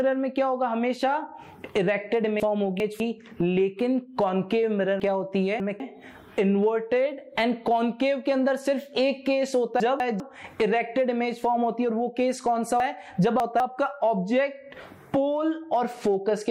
mirror में क्या होगा हमेशा इरेक्टेड इमेज फॉर्म होगी लेकिन कॉन्केव मिरर में क्या होती है इन्वर्टेड एंड कॉन्केव के अंदर सिर्फ एक केस होता है जब इरेक्टेड इमेज फॉर्म होती है और वो केस कौन सा होता है जब आपका ऑब्जेक्ट पोल और फोकस के